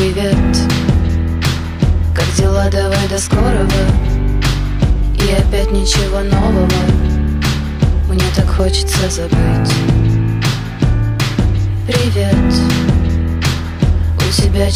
Привет Как дела, давай до скорого И опять ничего нового Мне так хочется забыть Привет У тебя